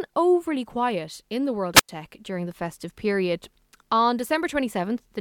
overly quiet in the world tech during the festive period. On December 27th, the